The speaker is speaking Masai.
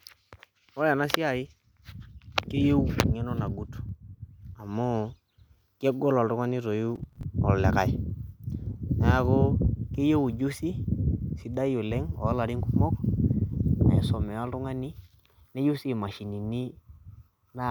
ore ena siai, keyieu engeno nagut amu kegol oltungani oitoiu olikae, neeku keyiue, ujusi sidai oleng oolarin kumok, naisumia oltungani, neyieu sii imashinini